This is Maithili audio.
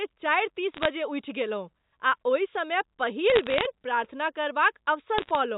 चारि तीस बजे उठि गेलहुँ आ ओहि समय पहिल बेर प्रार्थना करबाक अवसर पओलहुँ।